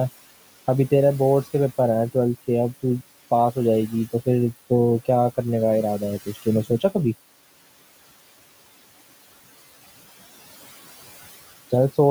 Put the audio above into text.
अभी तेरे बोर्ड्स के पेपर हैं ट्वेल्थ के अब तू पास हो जाएगी तो फिर तो क्या करने का इरादा है कुछ तूने सोचा कभी चल सोच